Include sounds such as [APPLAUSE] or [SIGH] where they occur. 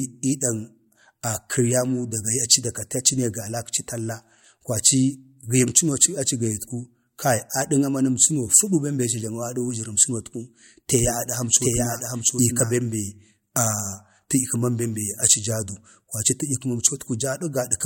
iidən kərmayu aci da gayi dakati aci ne galəkci talla, giyimcəno aci gayətku, kai amanəsəno fədu aci jləmə adən kwajaramsənotku te yaye adhamco təna iika bem be [HESITATION] tədyi kəman bem be aci jaa du, kwaci tədyə kəmamcotku jaa gada